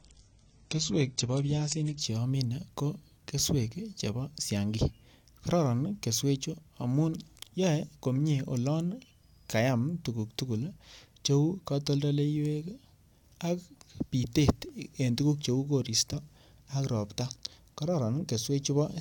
Keswek chebo biasinik che omine ko keswek chebo sinagi. Kororon keswechu amun yoe komye olon kayam tuguk tugul cheu katoltoleiywek ak bitet en tuguk cheu koristo ak ropta. Kororon keswechu bo